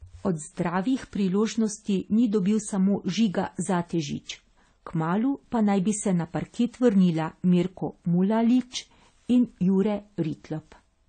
Od zdravih priložnosti ni dobil samo Žiga Zatežič, kmalu pa naj bi se na parket vrnila Mirko Mulalić in Jure Ritlop.